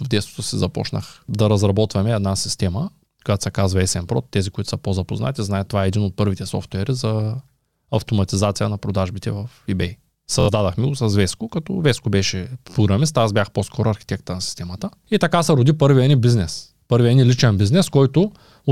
в детството си започнах да разработваме една система, която се казва SM Pro. Тези, които са по-запознати, знаят, това е един от първите софтуери за автоматизация на продажбите в eBay създадахме го с Веско, като Веско беше програмист, аз бях по-скоро архитекта на системата. И така се роди първия ни бизнес. Първия ни личен бизнес, който